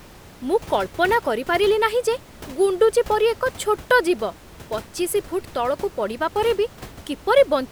ମୁଁ କଳ୍ପନା କରିପାରିଲି ନାହିଁ ଯେ ଗୁଣ୍ଡୁଚି ପରି ଏକ ଛୋଟ ଜୀବ ପଚିଶି ଫୁଟ୍ ତଳକୁ ପଡ଼ିବା ପରେ ବି କିପରି